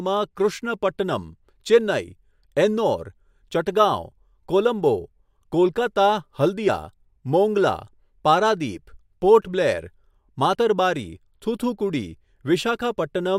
Krishnapatnam, Chennai, Ennore, Chittagong, Colombo, Kolkata Haldia, Mongla, Paradip, Port Blair, Matarbari, Thoothukudi, Visakhapatnam